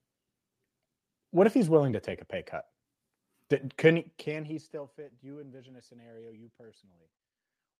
what if he's willing to take a pay cut? Can can he still fit? Do you envision a scenario, you personally,